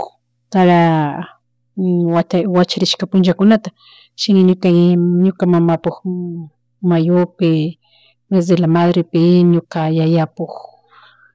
wata wacharishka punllata shina ñuka mamapuk mayopi, mes de la madrepi ñuka yayapuk,